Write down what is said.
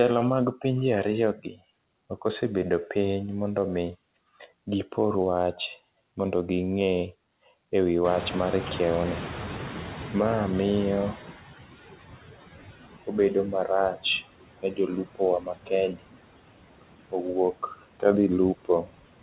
mag pinje ariyo gi okosebedo piny mondo mi gipor wach mondo ging'e e wi wach mar kiewo ni . Ma miyo obedo marach ne jolupo wa ma Kenya owuok ka dhi lupo